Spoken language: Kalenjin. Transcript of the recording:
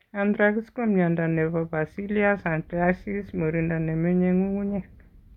Anthrax ko miondo nebo bacillus anthracis murindo nemenye ng'ung'unyek